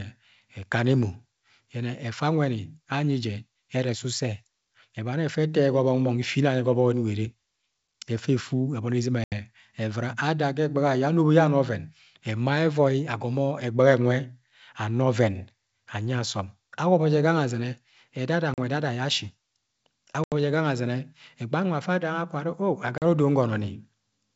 ekang emo esuse ebani ẹfe ẹto yẹ ga obok mong ifinang yẹ ga obok enong ere ese efu ẹboni izɨ̃m evra Ada ga egbeghe ayo ema yẹ eusi ye ama ọvẹn, ema yẹ ẹvọi agọmọ ẹgbẹgho nwe ana oven anyi asọm awọbọ jẹ gangẹ azɨ̃ne, edada nwẹ edade ayo asi awọbọ jẹ gangẹ azɨ̃nẹ wa egbeghẹ anong afa ada gange akong arẹ o! Agere odo ngononi n